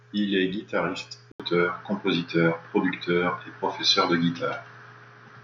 Il est guitariste, auteur, compositeur, producteur et professeur de guitare.